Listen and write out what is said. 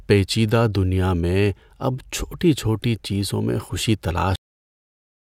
پیچیدہ دنیا میں اب چھوٹی چھوٹی چیزوں میں خوشی تلاش